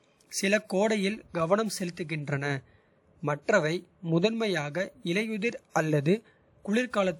சில கோடையில் கவனம் செலுத்துகின்றன. மற்றவை முதன்மையாக இலையுதிர் அல்லது. குளிர்காலத்தில்